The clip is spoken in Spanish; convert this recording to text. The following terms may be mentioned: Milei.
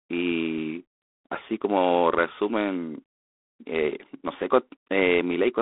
Y así como resumen, eh, no sé, cuán- eh, Milei